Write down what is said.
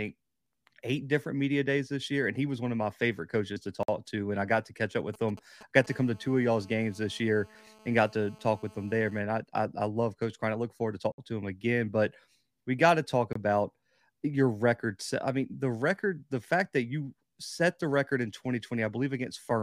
think, eight different media days this year, and he was one of my favorite coaches to talk to. And I got to catch up with him. I got to come to two of y'all's games this year and got to talk with them there, man. I I, I love Coach Cron. I look forward to talk to him again. But we got to talk about your record. I mean, the record, the fact that you set the record in 2020, I believe, against